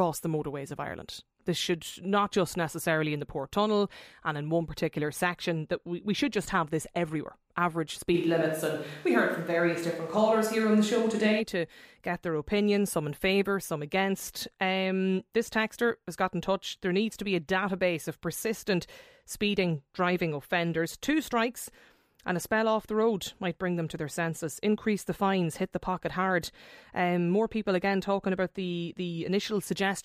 across the motorways of Ireland. This should not just necessarily in the Port Tunnel and in one particular section, that we, we should just have this everywhere. Average speed limits, and we heard from various different callers here on the show today to get their opinions, some in favour, some against. Um, this texter has got in touch. There needs to be a database of persistent speeding driving offenders. Two strikes and a spell off the road might bring them to their senses. Increase the fines, hit the pocket hard. Um, more people again talking about the, the initial suggestion.